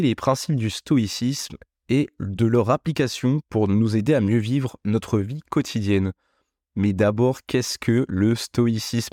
les principes du stoïcisme et de leur application pour nous aider à mieux vivre notre vie quotidienne. Mais d'abord, qu'est-ce que le stoïcisme,